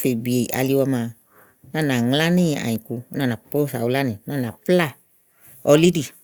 fè gbì aliwa maa, úni à nà ŋlá níì ànyiku, úni à nà pòsà ulánì úni ànà pláà ɔli